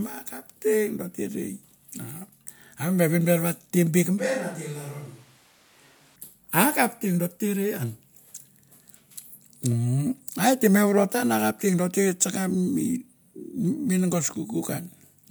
akapte, do te rei. A vevin ber vat te bek ber a te lalro no, akapte do te rei an umm a ete me vorotan akapte do te tsanga mi mingos kokouk an.